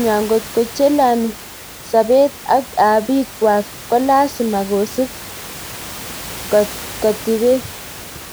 ngotko chalani sabeet ab biik kwak ko lasima kosuub katibeet